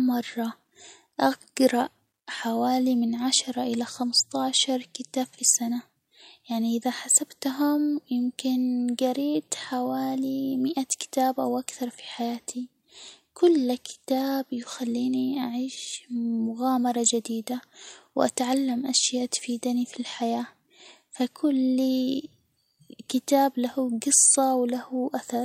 مرّة، أجرأ حوالي من عشرة إلى خمسة عشر كتاب في السنة، يعني إذا حسبتهم يمكن جرأت حوالي مائة كتاب أو أكثر في حياتي، كل كتاب يخلّيني أعيش مغامرة جديدة وأتعلّم أشياء تفيدني في الحياة، فكل كتاب له جصة وله أثر.